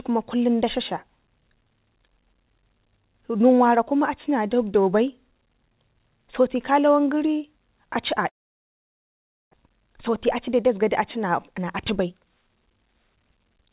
kume kullum da dladla nen wara kuma acina dagdo bai sote ka lawan gɘri adawau sote acidai dazgadu acii na atubai